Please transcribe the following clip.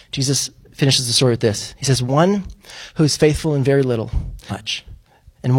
jesus finishes the story with this he says one who is faithful in very little much and